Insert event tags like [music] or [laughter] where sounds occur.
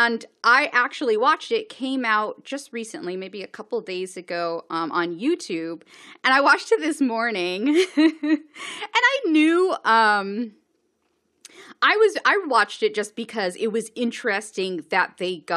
and I actually watched it. Came out just recently, maybe a couple days ago, um, on YouTube. And I watched it this morning, [laughs] and I knew um, I was I watched it just because it was interesting that they